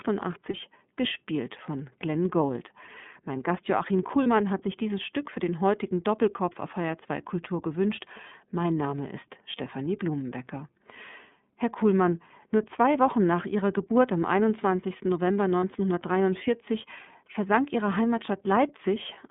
988, gespielt von Glenn Gold. Mein Gast Joachim Kuhlmann hat sich dieses Stück für den heutigen Doppelkopf auf HR2 Kultur gewünscht. Mein Name ist Stefanie Blumenbecker. Herr Kuhlmann, nur zwei Wochen nach Ihrer Geburt am 21. November 1943 versank ihre Heimatstadt Leipzig